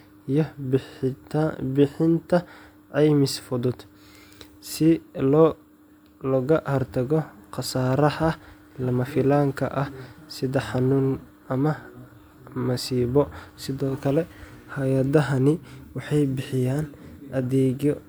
iyo bixinta caymis fudud si looga hortago khasaaraha lama filaanka ah sida xanuun ama masiibo. Sidoo kale, hay’adahani waxay bixiyaan adeegyo